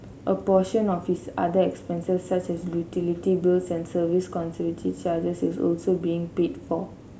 a portion of his other expenses such as utility bills and service and conservancy charges is also being paid for